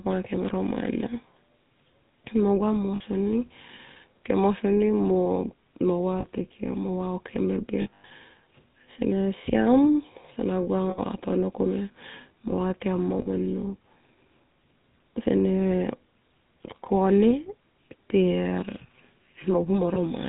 anga kem mo ro mana mogua mo soni kemo soni mo vatekem anga kem birbir sene siam sona gua anga vatono komia mo vate a mma mo nnou sene kone per yomo pu moro